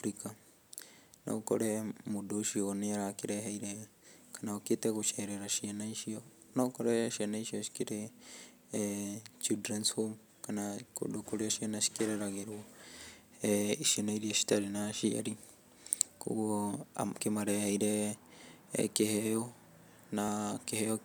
Afrika. No ũkore mũndũ ũcio nĩ arakĩreheire, kana okĩte gũcerera ciana icio. No ũkore ciana icio cikĩrĩ Children's Home, kana kũndũ kũrĩa ciana cikĩreragĩrwo, ciana iria citarĩ na aciari. Kogwo akĩmareheire kĩheo na kĩheo